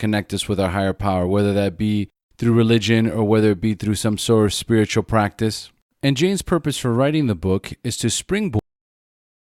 connect us with our higher power, whether that be through religion or whether it be through some sort of spiritual practice. And Jane's purpose for writing the book is to springboard